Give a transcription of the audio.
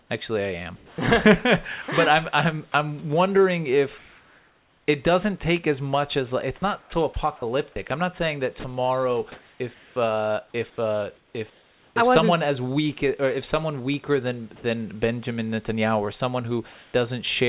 actually I am. but I'm I'm I'm wondering if it doesn't take as much as it's not so apocalyptic. I'm not saying that tomorrow if uh, if uh, if if someone as weak or if someone weaker than than Benjamin Netanyahu or someone who doesn't share